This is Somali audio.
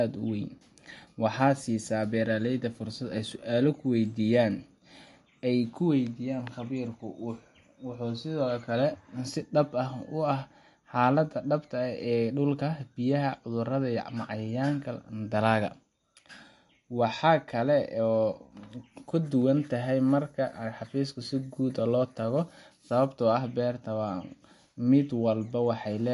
aad uweyn. Waxaa siisa beraaleyda fursad ey sualo kuweydiyaan qabiirku. Wuxu sidoo kale si dab ah uah xalada dabta e dulka biyaha cudurada ama cayayaanka andalaaga. Waxaa kale oo kuduwanthy marka ey xafiisku si guud ax loo tago sawabtoo ah beerta wa midwalbo wehey